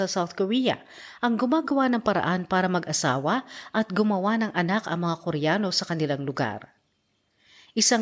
South Korea ang gumagawa ng paraan para mag-asawa at gumawa ng anak ang mga Koreano sa kanilang lugar. Isang